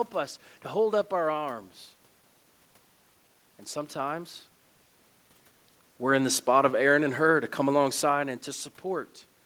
us to hold up our arms. And sometimes we're in the spot of Aaron and Hur to come alongside and to support